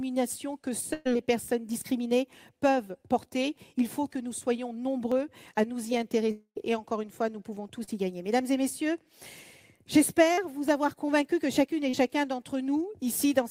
discrimination que seules les personnes discriminées peuvent porter. Il faut que nous soyons nombreux à nous y intéresser et encore une fois, nous pouvons tous y gagner. Mesdames et messieurs, J'espère vous avoir convaincu que chacune et chacun d'entre nous, ici dans